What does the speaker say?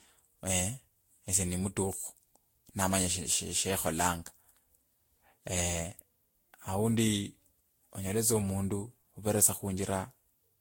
eeeh esye ni mukukhu namanya she she shekholanga. aundi onyole tsa omundu uvere tsa khunjira